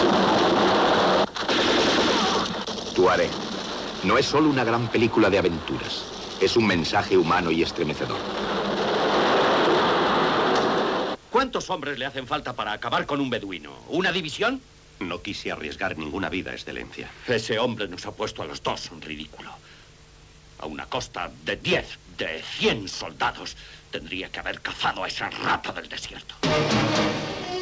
Tuareg no es solo una gran película de aventuras, es un mensaje humano y estremecedor. ¿Cuántos hombres le hacen falta para acabar con un beduino? ¿Una división? No quise arriesgar ninguna vida, Excelencia. Ese hombre nos ha puesto a los dos un ridículo. A una costa de 10, de 100 soldados, tendría que haber cazado a esa rata del desierto.